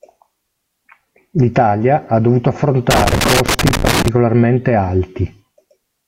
L'Italia ha dovuto affrontare costi particolarmente alti.